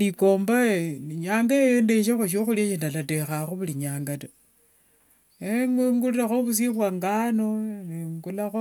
ndikomba ne nyangayo ndekhekho eshiakhulia shindalatekhanga vuli nyanga ta. Nengulirekho vusie vya ngano nengulakho